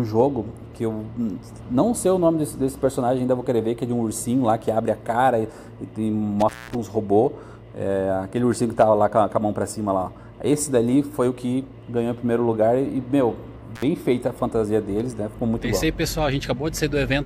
jogo que eu não sei o nome desse, desse personagem, ainda vou querer ver, que é de um ursinho lá que abre a cara e, e mostra uns robôs. É, aquele ursinho que tava lá com a, com a mão para cima lá. Esse dali foi o que ganhou o primeiro lugar e, meu, bem feita a fantasia deles, né? Ficou muito bom. É isso aí, pessoal. A gente acabou de sair do evento